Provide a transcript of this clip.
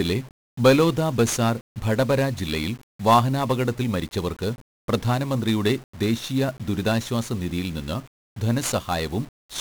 ബലോദബസാർ ഭടപര ജില്ലയിൽ വാഹനാപകടത്തിൽ മരിച്ചവർക്ക് പ്രധാനമന്ത്രിയുടെ ദേശീയ ദുരിതാശ്വാസ നിധിയിൽ നിന്ന് ധനസഹായവും